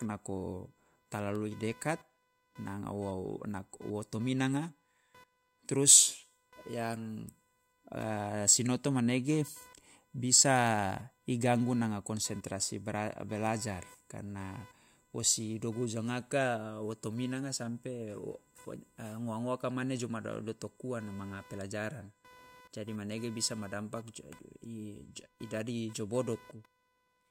nako talalu dekat nanga ua o to minanga, trus yang sinoto manege bisa i ganggu nanga konsentrasi bra- belajar karena wo si dogu jongaka wo to minanga sampe wo- wo- ngowa ngowaka mane jo do- dotok ua manga pelajaran, jadi manege bisa ma dampak jo jo i dadi jo bodoko.